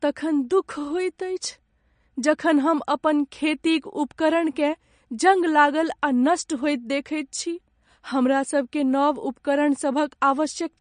तखन दुख होइत अछि जखन हम अपन खेती क उपकरणकेँ जङ्ग लागल आ नष्ट होइत देखैत छी। हमरा सभकेँ नव उपकरण सभक आवश्यकता